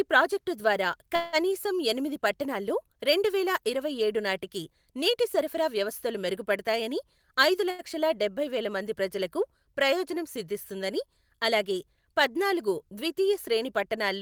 project ద్వారా కనీసం ఎనిమిది పట్టణాల్లో రెండువేల ఇరవై ఏడు నాటికి నీటి సరఫరా వ్యవస్థలు మెరుగుపడతాయని, ఐదు లక్షల డబ్బై వేల మంది ప్రజలకు ప్రయోజనం సిద్ధిస్తుందని, అలాగే పద్నాలుగు ద్వితీయ శ్రేణి పట్టణాల్లో